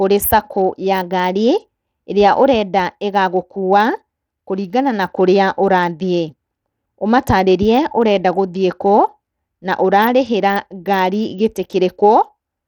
kũrĩ sacco ya ngari ĩrĩa ũrenda ĩgagũkua kũringana na kũrĩa ũrathiĩ. Ũmatarĩrie ũrenda gũthĩĩ kũ, na ũrenda ngari gĩtĩ kĩrĩkũ,